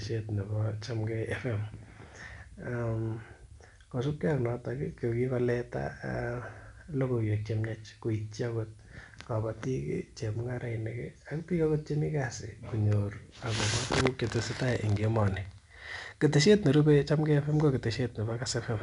ketesiet nebo Chamgei frequency modulation kosibgee ak noton ko kikoleta logoiwek chemiach koityi akot kobotik chemung'arainik ih ak biik akot chemii kasit konyor akobo tuguk chetesetaa en emoni. Ketesiet nerupe Chamgei frequency modulation ko ketesiet nebo frequency modulation